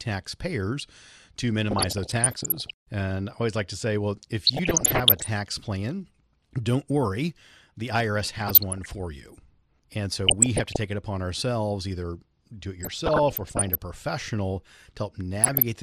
taxpayers, to minimize those taxes. And I always like to say, well, if you don't have a tax plan, don't worry, the IRS has one for you. And so we have to take it upon ourselves, either do it yourself or find a professional to help navigate the